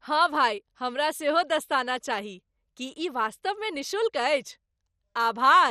हाँ भाई, हमरा सेहो दस्ताना चाही। की ई वास्तवमे निःशुल्क अछि? आभार!